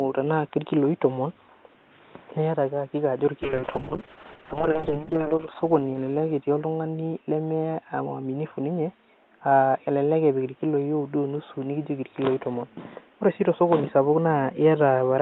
irkiloi tomon naa iyata ake akika ajo irkiloi tomon. Amu elelek naaji elotu sokoni etii oltungani lememwaminifu ninye, elelek epik irkiloi oudo onusu nikijoki irkiloi tomon. Ore sii tosokoni sapuk naa iyata